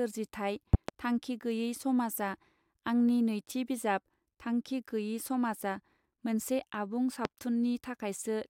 सोरजिथाय थांखि गैये समाजआ आंनि नैथि बिजाब थांखि गैये समाज आ मोनसे आबुं साबथुननि थाखायसो